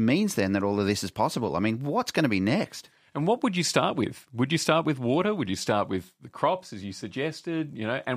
means then that all of this is possible. I mean, what's going to be next? And what would you start with? Would you start with water? Would you start with the crops as you suggested, you know? And